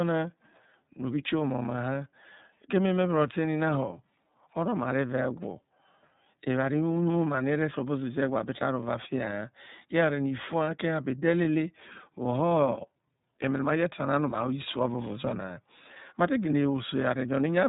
na no bi kieho, ime oma ha eme me b ro ta ere na ho otero no ma re va egwo ewan woma no ere surpose ze egwo abe ta ro ova fiaha ko eware ni to ha ke eye abe dhe lele who eme nọ ma je ta na nọ ma wo isu ovo evao ozọ na he ma te gine wo osu eware jo no enga